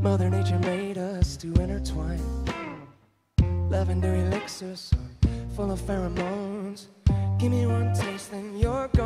Mother Nature made us to intertwine. Lavender elixir, full of pheromones. Give me one taste, then you're